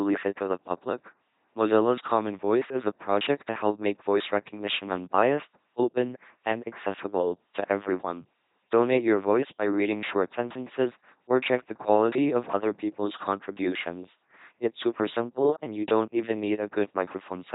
release it to the public. Mozilla's Common Voice is a project to help make voice recognition unbiased, open, and accessible to everyone. Donate your voice by reading short sentences or check the quality of other people's contributions. It's super simple and you don't even need a good microphone